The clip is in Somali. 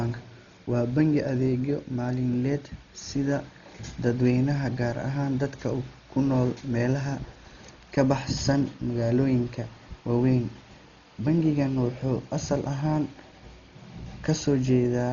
Bank waa bangi adeegyo maaliyadeed siiya dadweynaha, gaar ahaan dadka ku nool meelaha ka baxsan magaalooyinka waaweyn. Bangigan wuxuu asal ahaan ka soo jeedaa